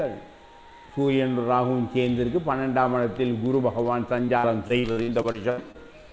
சூரியன் ராகுவும் சேர்ந்திருக்கு பன்னெண்டாம் இடத்தில் குரு பகவான் சஞ்சாரம் செய்வது இந்த வருஷம்